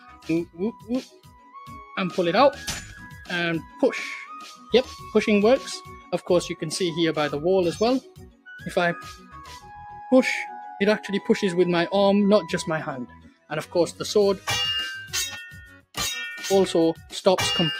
And pull it out and push. Yep, pushing works. Of course, you can see here by the wall as well. If I push, it actually pushes with my arm, not just my hand. And of course, the sword also stops